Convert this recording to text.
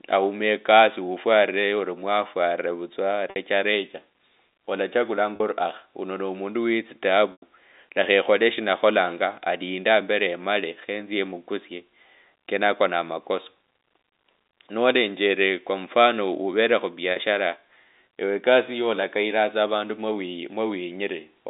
auma ekasi ufware ori mwafare vutswa rejareja olachakulanga ori au ori uno no mundu we tsitavu lakha ekhole shinakholanga alinde ambele amale khemukusie kenako na makosa nolenjele kwa mfano uvele khubiashara ewe kasi yiyo olakailanga avandu mwewii- iinyire